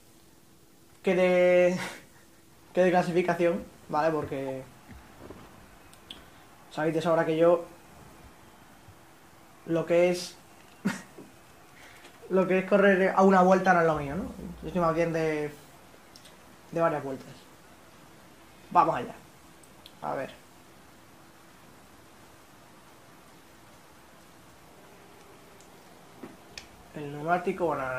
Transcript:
que de. que de clasificación, ¿vale? Porque Sabéis de que yo... Lo que es... lo que es correr a una vuelta no es lo mío, ¿no? Yo más bien de... De varias vueltas. Vamos allá. A ver. El neumático, bueno, no